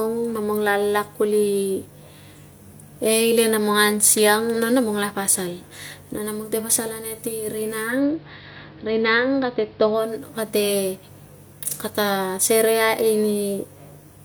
nemlong la lak kuli ei le nemlong an siang na namemlong la pasal. Na nemlong te pasal ane ti rina ang, rina ang kate togon, kate, kate sereiai ni